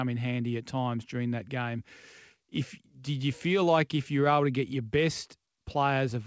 in handy at times during that game. If Did you feel like if you were able to get your best players